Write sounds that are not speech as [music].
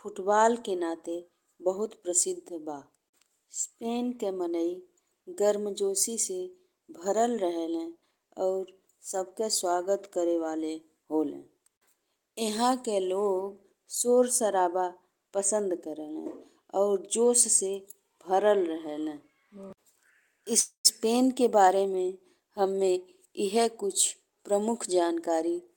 Football के नाते बहुत प्रसिद्ध बा। स्पेन के मनई गर्मजोशी से भरल रहेले और सबके स्वागत करे वाले होले। एहा के लोग शोर-शराबा पसंद करेले [noise] और जोश से भरल [noise] रहेले, स्पेन के बारे में हम्मे इहे कुछ प्रमुख जानकारी